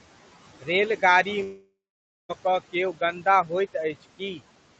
रेलगाड़ीमे कऽ कऽ केओ गन्दा होइत अछि की?